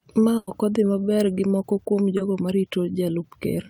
ma ok odhi maber gi moko kuom jogo ma rito jalup ker.